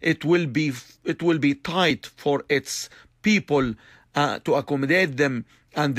it will be it will be tight for its people uh, to accommodate them and